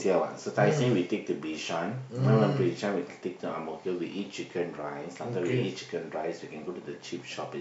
here what so Tai-Seng we take to Bishan then from Bishan we take to Ang-Mo-Kio we eat chicken rice after we eat chicken rice we can go to the cheap shop